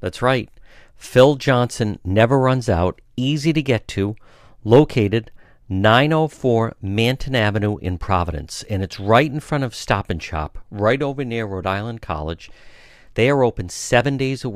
That's right. Phil Johnson never runs out. Easy to get to. Located 904 Manton Avenue in Providence, and it's right in front of Stop and Shop, right over near Rhode Island College. They are open seven days a